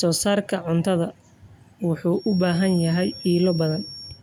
Wax-soo-saarka cuntadu wuxuu u baahan yahay ilo badan.